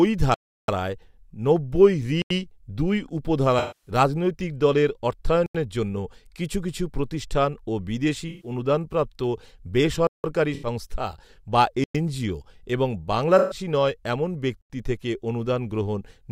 ওই ধারায় নব্বই ঋ দুই উপধারায় রাজনৈতিক দলের অর্থায়নের জন্য কিছু কিছু প্রতিষ্ঠান ও বিদেশি অনুদানপ্রাপ্ত বেসরকারি সংস্থা বা এনজিও এবং বাংলাদেশি নয় এমন ব্যক্তি থেকে অনুদান গ্রহণ